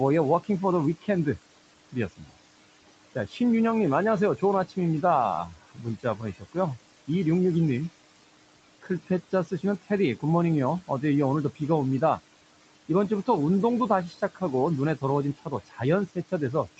워킹 포더 위켄드 들이었습니다. 자, 신윤영님, 안녕하세요. 좋은 아침입니다. 문자 보내주셨고요. 2662님, 클테짜 쓰시는 테디, 굿모닝이요. 어제 이어 오늘도 비가 옵니다. 이번 주부터 운동도 다시 시작하고 눈에 더러워진 차도 자연 세차돼서